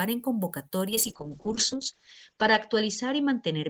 en convocatorias y concursos para actualizar y mantener